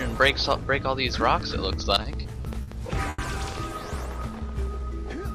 and break, break all these rocks, it looks like.